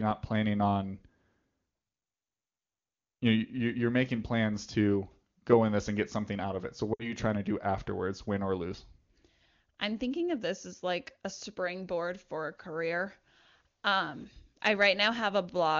not planning on. You know, you, are making plans to go in this and get something out of it. So what trying to do afterwards, win or lose? I'm thinking of this as like a springboard for a career. Um, I right now have a blog